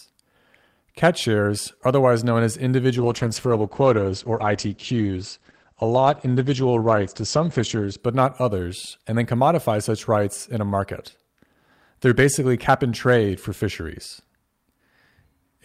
Catch shares, otherwise known as individual transferable quotas or ITQs, allot individual rights to some fishers but not others, and then commodify such rights in a market. They're basically cap and trade for fisheries.